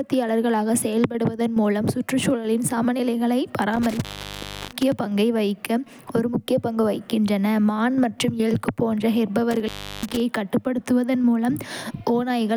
உற்பத்தியாளர்களாக செயல்படுவதன் மூலம் சுற்றுச்சூழலின் சமநிலைகளை பங்கை வகிக்க ஒரு முக்கிய பங்கு வகிக்கின்றன. மான் மற்றும் எல்க் போன்ற ஹெர்பீவர்களின் கட்டுப்படுத்துவதன் மூலம், ஓநாய்கள்